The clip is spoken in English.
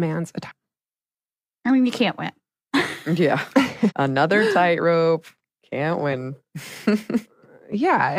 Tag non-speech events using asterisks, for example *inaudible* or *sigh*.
man's I mean, you can't win. *laughs* yeah. Another tightrope. Can't win. *laughs* yeah.